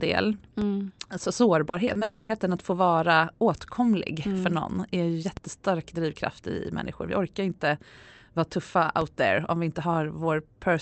del. Mm. Alltså sårbarhet, möjligheten att få vara åtkomlig mm. för någon är en jättestark drivkraft i människor. Vi orkar inte vara tuffa out there om vi inte har vår